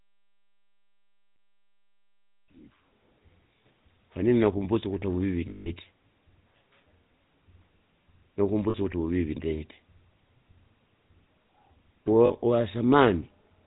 uwundisova wule uvivi uvivi. Kwanini nakumbusa ukuta uvuvivi ndeti? naukumbusya ukuti uvuvivi ndeti, uwa- uwasamani,